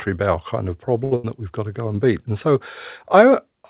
bowel kind of problem that we've got to go and beat. And so I,